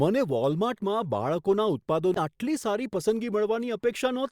મને વોલમાર્ટમાં બાળકોના ઉત્પાદનોની આટલી સારી પસંદગી મળવાની અપેક્ષા નહોતી.